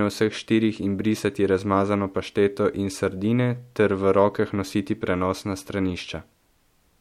na vseh štirih in brisati razmazano pašteto in sardine ter v rokah nositi prenosna stranišča.